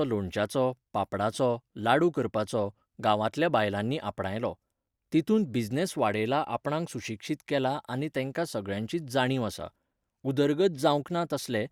लोणच्याचो, पापडाचो, लाडू करपाचो, गांवांतल्या बायलांनी आपणायलो. तितूंत बिजनेस वाडयला आपणांक सुशिक्षीत केलां आनी तेंका सगळ्याचीच जाणीव आसा.उदरगत जावंक ना तसले,